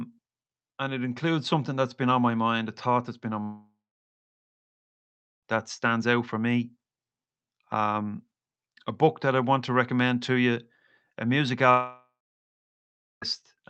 and it includes something that's been on my mind, a thought that's been on that stands out for me, um, a book that I want to recommend to you, a music playlist,